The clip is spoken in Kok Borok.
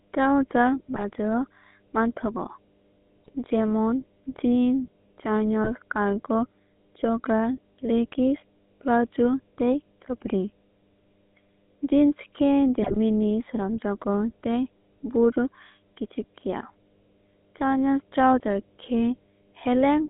trouser bazar o manthogo jemon jeans chinos cargo jogger leggings palazzo tei capri. Jeans khe denim ni slamjago tei bod oi kichik ya. Chinos trouser khe heleng